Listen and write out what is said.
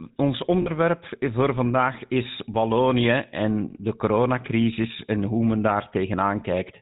ons onderwerp voor vandaag is Wallonië en de coronacrisis en hoe men daar tegenaan kijkt.